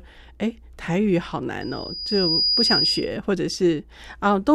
哎。台语好难哦，就不想学，或者是啊都